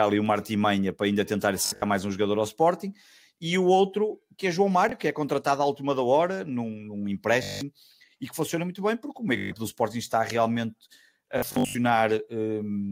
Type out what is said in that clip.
ali uma artimanha para ainda tentar sacar mais um jogador ao Sporting, e o outro que é João Mário, que é contratado à última da hora num, num empréstimo e que funciona muito bem porque o meio campo do Sporting está realmente a funcionar um,